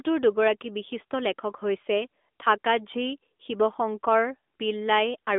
দুগৰাকী বিশিষ্ট লেখক হৈছে ঠাকাঝি শিৱশংকৰ পিল্লাই